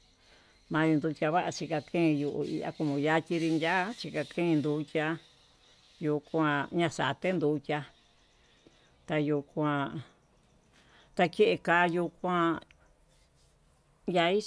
mayuu hikavachi kaken chuu ihá komo yakinri yi'a chiká, kendukia yuu kia yukuan naxakendukiá tayuu kuan take'a kayuu kuan ya ichi